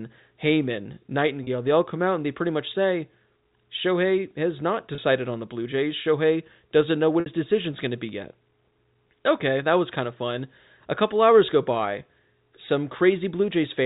Heyman, Nightingale, they all come out and they pretty much say, Shohei has not decided on the Blue Jays. Shohei doesn't know what his decision's going to be yet. Okay, that was kind of fun. A couple hours go by. Some crazy Blue Jays